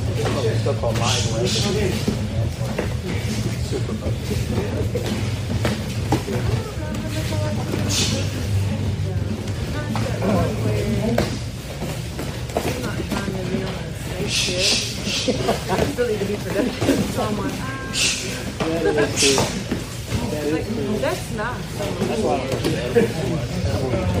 stuff called live